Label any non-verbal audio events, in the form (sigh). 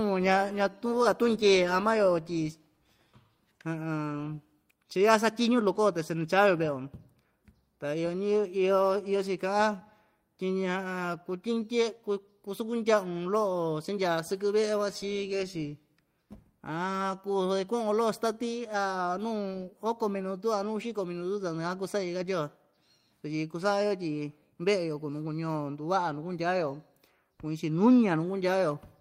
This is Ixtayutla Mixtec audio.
tu'un ña ñatu‑ka tu'un ndyee ama‑yo tyi (hesitation) cha ya'a satyiñu loko‑yo ta chanachaa‑yo ve'e‑yo nu ta iyo ñɨ iyo iyo‑chi ka'an tyi ña (hesitation) kutyindye ku kusakundya'un lo'o cha‑ndyaa sɨkɨ ve'e van chií kee‑chi (hesitation) kuu so ku'von lo'o statí (hesitation) a nuu oko menutu a nu uxiko minutu ta ndɨka'an kusa'i katyio sutyi kusa'a‑yo tyi ve'e‑yo kuu nuu kuñi‑yo nduva'a nukundyaa‑yo kuñi‑chi nuña nukundya‑yo.